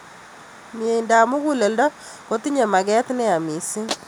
Mnyendo ab mukuleldo kotinye maket neya missing